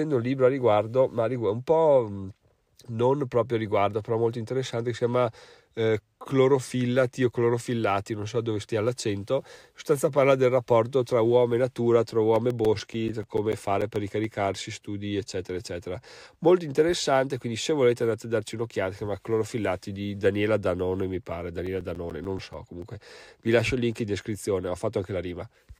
un libro a riguardo, ma è un po' mm, non proprio riguardo, però molto interessante, che si chiama eh, Clorofillati o Clorofillati, non so dove stia l'accento. In sostanza parla del rapporto tra uomo e natura, tra uomo e boschi, come fare per ricaricarsi, studi, eccetera, eccetera. Molto interessante, quindi se volete andate a darci un'occhiata, si chiama Clorofillati di Daniela Danone, mi pare, Daniela Danone, non so, comunque vi lascio il link in descrizione, ho fatto anche la rima